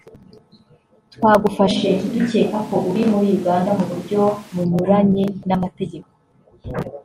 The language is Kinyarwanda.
twagufashe ducyeka ko uri muri Uganda mu buryo munyuranye n’amategeko